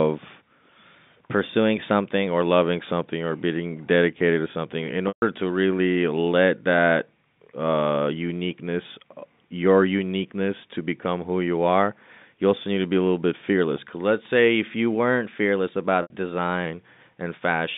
of pursuing something or loving something or being dedicated to something in order to really let that uh, uniqueness your uniqueness to become who you are you also need to be a little bit fearless. Because let's say if you weren't fearless about design and fashion